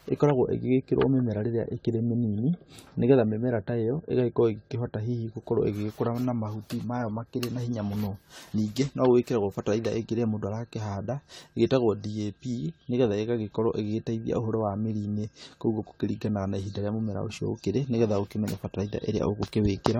ĩkoragwo ĩgĩgĩkĩrwo mĩmera rĩrĩa ĩ mĩnini. Nĩgetha mĩmera ta ĩyo ĩgagĩkorwo ĩgĩkĩhota hihi gũkorwo ĩgĩkũra na mahuti mayo makĩrĩ na hinya mũno. Ningĩ no gũgĩkĩragwo bataraitha ĩngĩ rĩrĩa mũndũ arakĩhanda, ĩtagwo DAP, nĩgetha ĩgagĩkorwo ĩgĩteithia ũhoro wa mĩri-inĩ koguo gũkĩringana na ihinda rĩrĩa mũmera ũcio ũkĩrĩ, nĩgetha ũkĩmenye bataraitha ĩrĩa ũgũkĩwĩkĩra